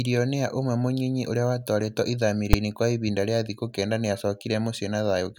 Bilionea ũmwe mũnyinyi ũrĩa watwarĩtwo ithamĩrio-inĩ kwa ivinda rĩa thikũ kenda nĩ acokire mũciĩ na thayũ